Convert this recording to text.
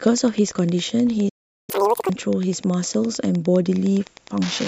because of his condition he is unable to control his muscles and bodily functions